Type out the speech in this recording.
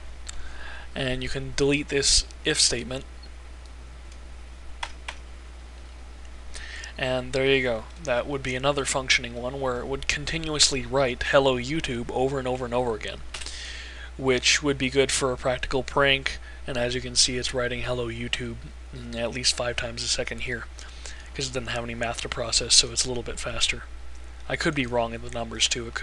and you can delete this if statement and there you go that would be another functioning one where it would continuously write hello YouTube over and over and over again which would be good for a practical prank and as you can see it's writing hello YouTube mm, at least five times a second here because it doesn't have any math to process, so it's a little bit faster. I could be wrong in the numbers too, it